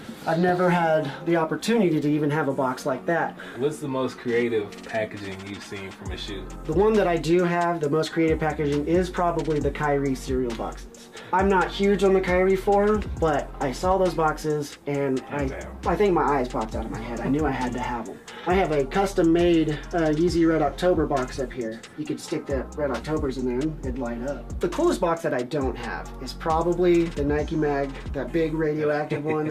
I've never had the opportunity to even have a box like that. What's the most creative packaging you've seen from a shoe? The one that I do have, the most creative packaging, is probably the Kyrie cereal boxes. I'm not huge on the Kyrie 4, but I saw those boxes and I, I think my eyes popped out of my head. I knew I had to have them. I have a custom made uh, Yeezy Red October box up here. You could stick the Red Octobers in there, it'd light up. The coolest box that I don't have is probably the Nike Mag, that big radioactive one.